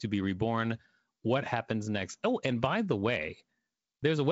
to be reborn. What happens next? Oh, and by the way, there's a